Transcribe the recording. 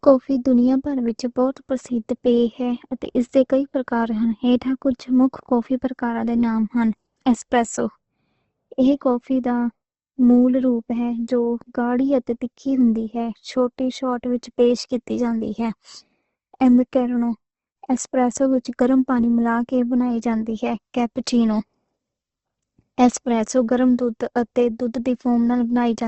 کوفی دُنیا بھر وچ بہت مقبول ہے۔ اتے اس دے کئی قسم ہن۔ ہے تاں کجھ مُکھ کوفی قسم ہن۔ ایسپریسو کوفی دی بنیادی شکل ہے۔ ایہ گاڑھی اتے تُیکھن ہوندی ہے، شاٹ وچ پیش کیتی جاندی ہے۔ امریکانو ایسپریسو وچ گرم پانی ملا کے بنائی جاندی ہے۔ کیپچینو ایسپریسو نال گرم دودھ تے جھاگ نال بنائی